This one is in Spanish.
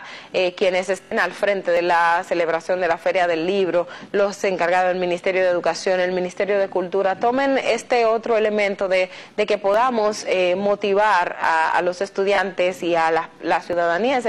eh, quienes estén al frente de la celebración de la Feria del Libro, los encargados del Ministerio de Educación, el Ministerio de Cultura, tomen este otro elemento de, que podamos eh, motivar a, los estudiantes y a la, la ciudadanía en